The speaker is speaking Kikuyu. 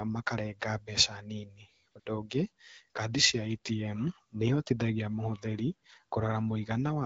makarenga mbeca nini. Ũndũ ũngĩ, kandi cia ATM nĩ ihotithagia mũhũthĩri kũrora mũigana wa